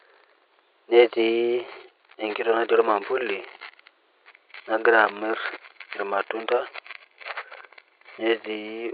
Netii enkitook natii mafuuli nagira amiir lmatundaa. Netii